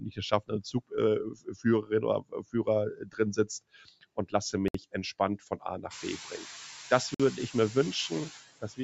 nicht eine Schaffnerin, Zugführerin äh, oder Führer äh, drin sitzt und lasse mich entspannt von A nach B bringen. Das würde ich mir wünschen. Das